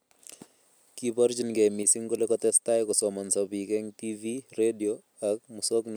Kiborjingei missing kole kotestai kosomonso biik eng TV,radio ak musoknotet